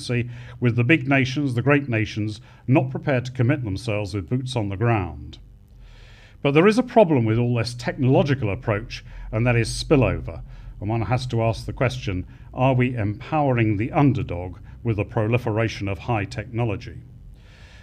with the big nations, the great nations, not prepared to commit themselves with boots on the ground. But there is a problem with all this technological approach, and that is spillover. And one has to ask the question are we empowering the underdog with the proliferation of high technology.